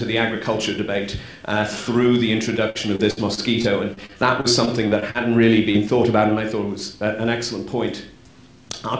the agriculture debate uh, through the introduction of this mosquito. And that was something that hadn't really been thought about, and I thought it was an excellent point. Our